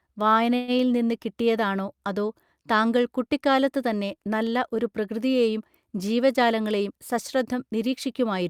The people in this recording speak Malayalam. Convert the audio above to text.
വായനയിൽ നിന്ന് കിട്ടിയതാണോ അതൊ താങ്കൾ കുട്ടിക്കാലത്തു തന്നെ നല്ല ഒരു പ്രകൃതിയേയും ജീവജാലങ്ങളേയും സശ്രദ്ധം നിരീക്ഷിക്കുമായിരുന്നോ